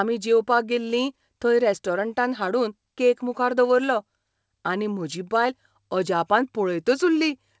आमी जेवपाक गेल्लीं थंय रेस्टॉरंटान हाडून केक मुखार दवरलो आनी म्हजी बायल अजापान पळयतच उल्ली,